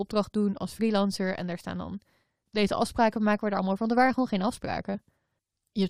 opdracht doen als freelancer en daar staan dan deze afspraken maken we er allemaal van. Er waren gewoon geen afspraken. Je hebt